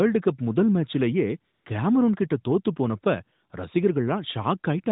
World cup முதல் மேச்சுலயே கேமரூன்கிட்ட தோத்துப் போனப்ப ரசிகர்கள்லாம் ஷாக் ஆயிட்டாங்க.